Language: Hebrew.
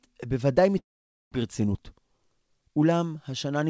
בוודאי ברצינות. אולם, השנה